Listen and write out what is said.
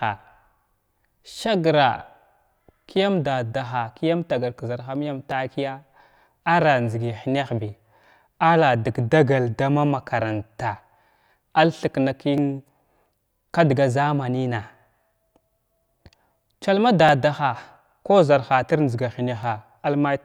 sigra kəyam dadaha kəyam tagar kzarha məyam takəya ara njzgy hənahbi ara dəg dagal dama makaranta nr thikna kan kadga zamanəna chal ma dadaha ko zarha tir njzga hənaha ar may